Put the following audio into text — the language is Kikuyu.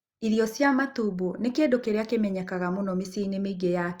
Irio cia matumbio nĩ kĩndũ kĩrĩa kĩmenyekaga mũno mĩciĩ-inĩ mĩingĩ ya